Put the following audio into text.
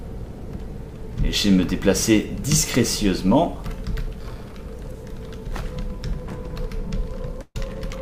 Et je vais me déplacer discrécieusement.